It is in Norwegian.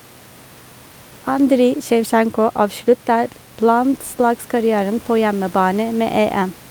Andrij Sjevtsjenko avslutter landslagskarrieren på hjemmebane - med EM.